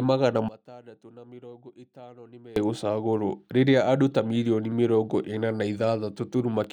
magana matandatũ na mĩrongo ĩtano nĩmegũchagũrwo rĩrĩa andũ ta mirioni mĩrongo ĩna na ithathatũ turuma